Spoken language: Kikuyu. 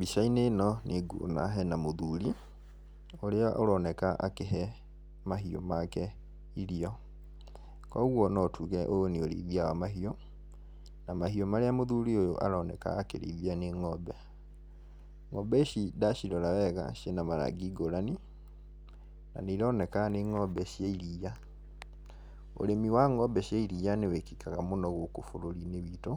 Mbica-inĩ ĩno nĩ nguona hena mũthuri, ũrĩa ũroneka akĩhe mahiũ make irio. Koguo no tuge ũyũ nĩ ũrĩithia wa mahiũ, na mahiũ marĩa mũthuri ũyũ aroneka akĩrĩithia nĩ ng'ombe. Ng'ombe ici ndacirora wega ciĩna marangi ngũrani, na nĩ ironeka nĩ ng'ombe cia iria. Ũrĩmi wa ng'ombe cia iria nĩ wĩkĩkaga mũno gũkũ bũrũri-inĩ witũ,